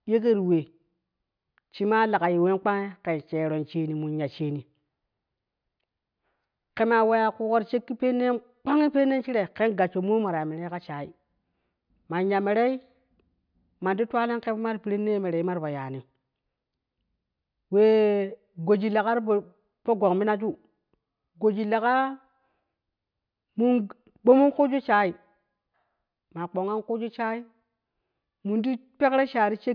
yi ke ti we shima lega ye wen koang ken sheron sheni, ke ma weya kugu ti shakki pene no kpang ken gasho mo mara ye mere shaye, man ya mere ma ti te, lelon kebe ma ti shakki waye ma ra ya ni we goji leka ti fo guk minajui, goji lega gumen kuju shaye, ma gunon ku shaye in ti pero shaye ti